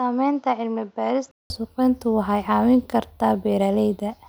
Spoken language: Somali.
Sameynta cilmi-baarista suuqgeyntu waxay caawin kartaa beeralayda.